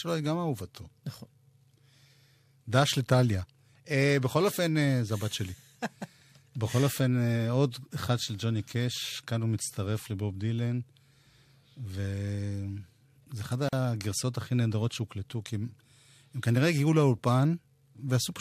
שלו היא גם אהובתו. נכון. דש לטליה. אה, בכל אופן, אה, זו הבת שלי. בכל אופן, אה, עוד אחד של ג'וני קאש, כאן הוא מצטרף לבוב דילן, וזה אחת הגרסאות הכי נהדרות שהוקלטו, כי הם, הם כנראה הגיעו לאולפן ועשו